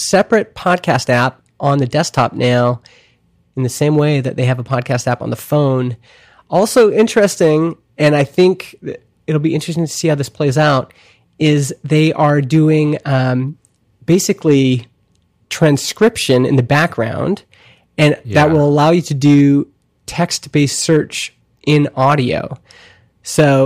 separate podcast app on the desktop now, in the same way that they have a podcast app on the phone. Also interesting, and I think it'll be interesting to see how this plays out. Is they are doing um, basically transcription in the background, and yeah. that will allow you to do text based search in audio. So